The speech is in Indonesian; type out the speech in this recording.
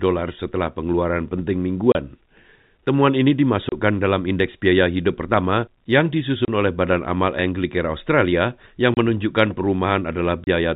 dolar setelah pengeluaran penting mingguan. Temuan ini dimasukkan dalam indeks biaya hidup pertama yang disusun oleh Badan Amal Anglikera Australia yang menunjukkan perumahan adalah biaya